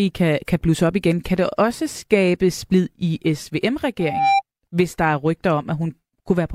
kan, kan blusse op igen. Kan det også skabe splid i SVM-regeringen, hvis der er rygter om, at hun kunne være på